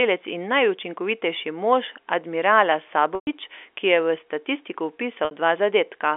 strelec in najučinkovitejši mož Admirala Sabolič, ki je v statistiko vpisal dva zadetka.